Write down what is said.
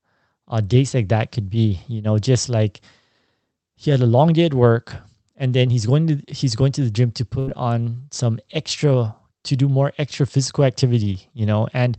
uh, days like that could be, you know, just like he had a long day at work and then he's going to he's going to the gym to put on some extra to do more extra physical activity, you know, and